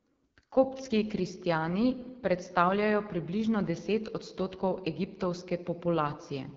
Koptski kristjani predstavljajo približno deset odstotkov egiptovske populacije.